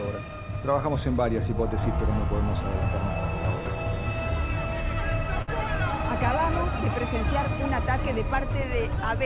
ahora? Trabajamos en varias hipótesis, pero no podemos adelantar nada por ahora. Acabamos de presenciar un ataque de parte de Abel